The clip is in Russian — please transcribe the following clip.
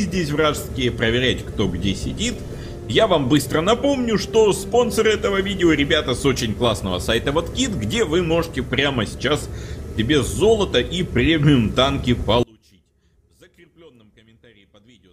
здесь вражеские, проверять, кто где сидит, я вам быстро напомню, что спонсоры этого видео ребята с очень классного сайта WhatKit, где вы можете прямо сейчас тебе золото и премиум танки получить. В закрепленном комментарии под видео